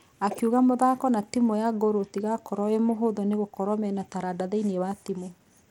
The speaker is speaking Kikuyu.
Akiuga mũthako na timũ ya gor ũtigakorwo wimũhũthũ nĩgũkorwo mena taranda thĩinĩ wa timũ.